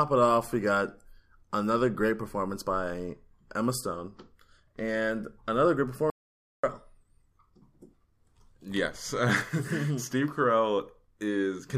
it off we got another great performance by emma stone and another great performance carell yes steve carell is